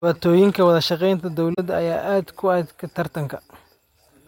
Dhibaatooyinka wada shaqeynta dowladda ayaa ku adkeyd taranta.